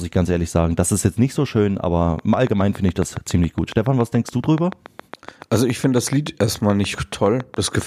ich ganz ehrlich sagen, das ist jetzt nicht so schön, aber im Allgemeinen finde ich das ziemlich gut. Stefan, was denkst du drüber? Also ich finde das Lied erstmal nicht toll. Das